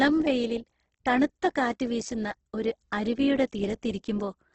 ഇളം വെയിലിൽ തണുത്ത കാറ്റു വീശുന്ന ഒരു അരുവിയുടെ തീരത്ത് ഇരിക്കുമ്പോ,